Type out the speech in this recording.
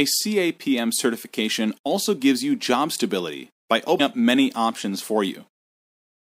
A CAPM certification also gives you job stability by opening up many options for you.